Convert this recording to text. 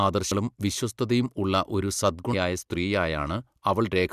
ആദർശങ്ങളും വിശ്വസ്തതയും ഉള്ള ഒരു സദ്ഗുണസമ്പന്നയായ സ്ത്രീയായാണ് അവൾ